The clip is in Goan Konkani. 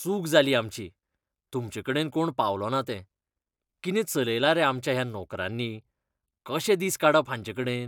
चूक जाली आमची, तुमचेकडेन कोण पावलो ना तें. कितें चलयलां रे आमच्या ह्या नोकरांनी. कशे दीस काडप हांचेकडेन?